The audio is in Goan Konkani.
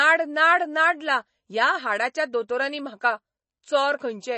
नाड नाड नाडला ह्या हाडाच्या दोतोरांनी म्हाका. चोर खंयचे!